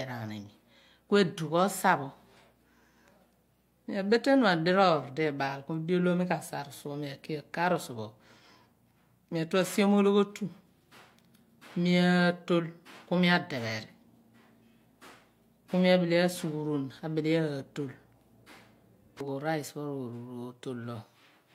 beraani mi ku edugh osa pho mi betenu diro d baal ku dio lo mi kasa arusu mia kia ko arusu pho mia lua siom ologhotu mia tol ku mia atol kumi adephe ri ku mi abile asuguron abile aatol ro da arusu